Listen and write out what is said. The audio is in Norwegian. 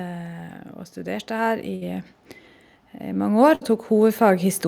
Og studerte her i i mange år og tok hovedfag historie.